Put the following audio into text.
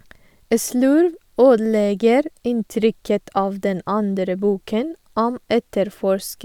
Slurv ødelegger inntrykket av den andre boken om etterforsker